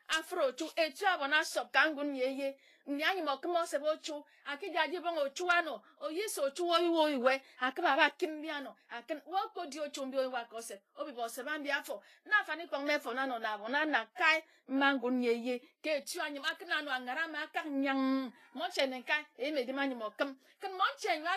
afid ochu etu abon asop ka ngan nhi eje nyi anok akim osep ochu akiji aji bong ochu anor oyi se ochu mbi oyua ka osep obibi osep ambi afor na afanikong mbi efona anor na abon anakae ma ngun nyi eje ka echi a ayima okun anor ngara anyi akak yim monche nnekae eyim edima mbim okim monche nyor